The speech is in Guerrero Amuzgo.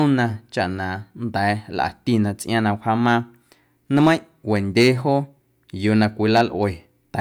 nꞌomna chaꞌ na nnda̱a̱ nlꞌatina tsꞌiaaⁿ na wjaamaaⁿ nmeiⁿꞌ wendyee joo yuu na cwilalꞌue